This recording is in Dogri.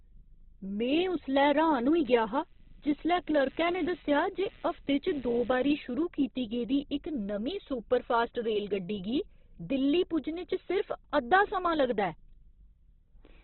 में उसलै हैरान होई गेआ हा जिसलै क्लर्कै ने दस्सेआ जे हफ्ते च दो बारी शुरू कीती गेदी इक नमीं सुपरफास्ट रेलगड्डी गी दिल्ली पुज्जने च सिर्फ अद्धा समां लगदा ऐ!